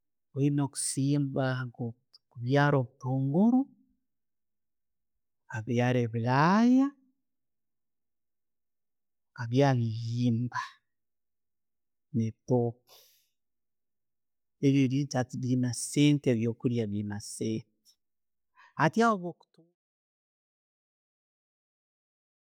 kuliima, byaara butungulu, obyala obulaaya, obyala obutungulu, obyala obuyaara, obyala ebihimba ne'bitooke, ebyo bintu biirimu sente, ebyo byokulya biirimu sente. Hati ebyo bintu bwo kutunda, no' tunga sente